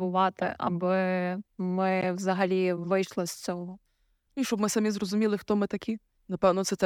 потребувати, аби ми взагалі вийшли з цього. І щоб ми самі зрозуміли, хто ми такі. Напевно, це